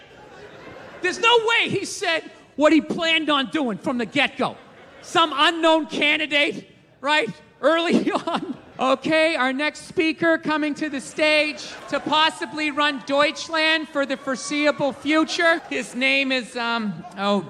There's no way he said what he planned on doing from the get go. Some unknown candidate, right? Early on. Okay, our next speaker coming to the stage to possibly run Deutschland for the foreseeable future. His name is, um, oh